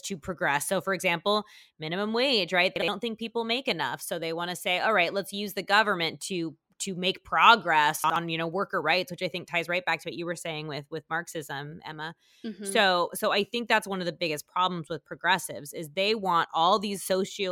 to progress. So for example, minimum wage, right? They don't think people make enough, so they want to say, "All right, let's use the government to to make progress on you know worker rights which i think ties right back to what you were saying with with marxism emma mm-hmm. so so i think that's one of the biggest problems with progressives is they want all these social